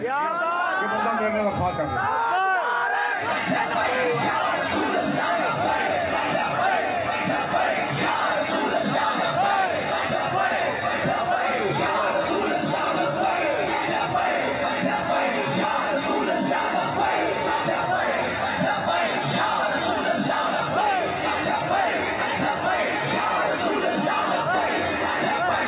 کہ بندہ میرے نال وفا کر